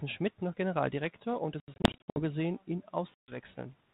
Smidt noch Generaldirektor, und es ist nicht vorgesehen, ihn auszuwechseln.